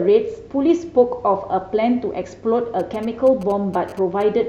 raids police spoke of a plan to explode a chemical bomb but provided